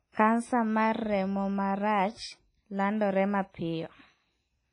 Kansa mar remo marach landore mapiyo.